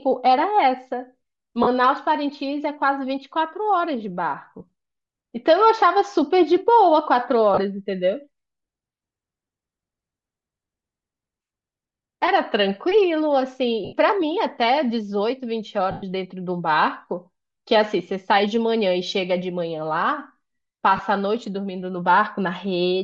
era essa. Manaus Parintins é quase 24 horas de barco. Então eu achava super de boa quatro horas, entendeu? Era tranquilo, assim, pra mim até 18 20 horas dentro de um barco, que é assim, você sai de manhã e chega de manhã lá, passa a noite dormindo no barco, na rede,